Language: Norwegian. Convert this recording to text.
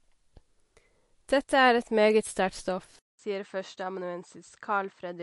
Dette er et meget sterkt stoff, sier 1. amanuensis Carl Fredrik